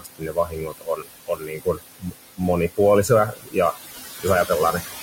varmasti ne vahingot on, on niin kuin monipuolisia, ja jos ajatellaan, että,